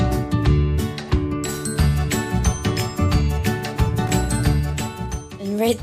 And right